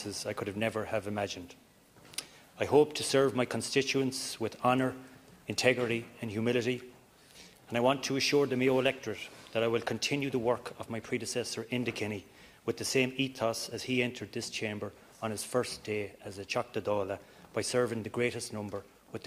I could have never have imagined. I hope to serve my constituents with honour, integrity and humility and I want to assure the Mayo electorate that I will continue the work of my predecessor in the with the same ethos as he entered this chamber on his first day as a Teachta by serving the greatest number with the